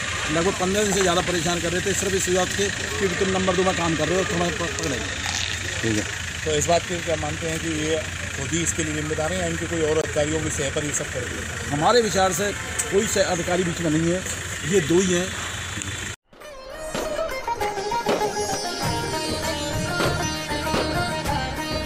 लगभग पंद्रह दिन से ज़्यादा परेशान कर रहे थे सिर्फ इस बात के क्योंकि तुम नंबर दो में काम कर रहे हो थोड़ा पकड़े ठीक है तो इस बात के क्या मानते हैं कि ये खुद ही इसके लिए जिम्मेदार हैं या इनके कोई और अधिकारियों की सह पर ये सब कर हमारे विचार से कोई अधिकारी बीच में नहीं है ये दो ही हैं